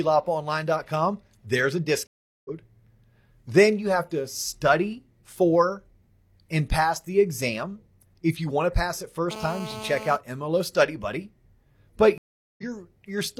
tloponline.com, there's a discount code. Then you have to study for and pass the exam. If you want to pass it first time, you should check out MLO Study Buddy. But you're you're still